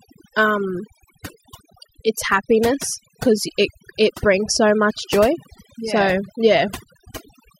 um it's happiness because it it brings so much joy yeah. so yeah